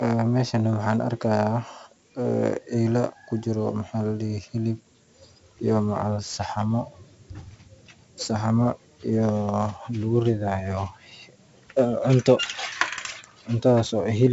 Meeshan waxaan arki haaya eela kujiro hilib iyo saxamo lagu ridi haayo hilib